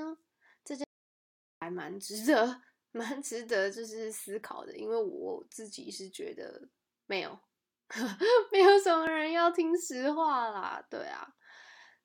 呢？这件还蛮值得、蛮值得就是思考的，因为我自己是觉得没有，没有什么人要听实话啦。对啊，